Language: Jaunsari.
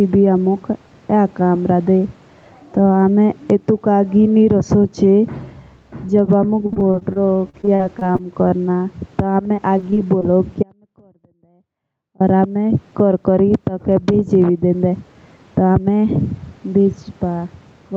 सोचनो